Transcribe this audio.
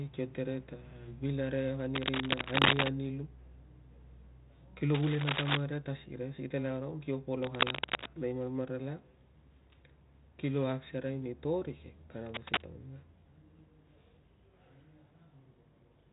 kio tere ta vil arikek ani rina, ani ani lu, kilo gule na tamaria, tasiria si kita la raung iria. Kio polok alak nei mamaralan, kilo asereai ani to rikek kana vang si taun ke.